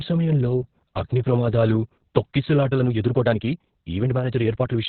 సమయంలో అగ్నిప్రమాదాలు, తొక్కిసలాటలను ఎదుర్కోటానికి ఈవెంట్ మేనేజర్ ఏర్పాట్ల